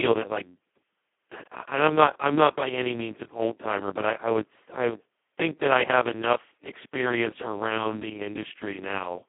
that like, and I'm not I'm not by any means an old timer, but I, I would I would think that I have enough experience around the industry now